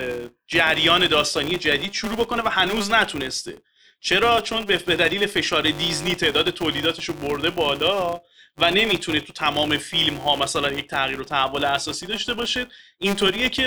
جریان داستانی جدید شروع بکنه و هنوز نتونسته چرا چون به دلیل فشار دیزنی تعداد تولیداتش رو برده بالا و نمیتونه تو تمام فیلم ها مثلا یک تغییر و تحول اساسی داشته باشه اینطوریه که